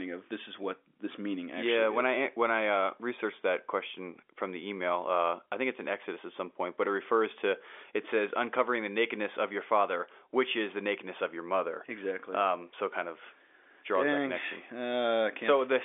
of this is what this meaning actually. Yeah, when I when I uh, researched that question from the email, uh, I think it's in Exodus at some point, but it refers to it says uncovering the nakedness of your father, which is the nakedness of your mother. Exactly. Um, so kind of draws Dang. that connection. Uh, so the